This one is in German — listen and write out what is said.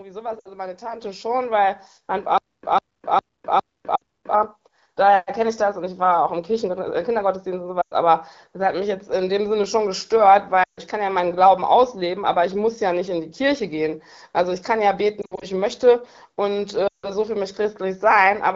sowas. meine Tante schon, weil mein Onkel Pastor. Daher kenne ich das und ich war auch im Kirchen äh, Kindergottesdienst und sowas, aber das hat mich jetzt in dem Sinne schon gestört, weil ich kann ja meinen Glauben ausleben, aber ich muss ja nicht in die Kirche gehen. Also ich kann ja beten, wo ich möchte und äh, so für mich christlich sein, aber